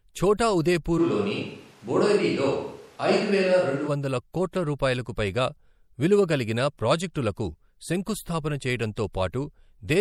ఛోటాఉదేపుర్ లోని బోడెలీ లో ఐదువేల రెండు వందల కోట్ల రూపాయలకు పైగా విలువకలిగిన ప్రాజెక్టులకు శంకుస్థాపన చేయడంతో పాటు